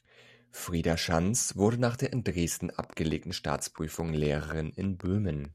Frida Schanz wurde nach der in Dresden abgelegten Staatsprüfung Lehrerin in Böhmen.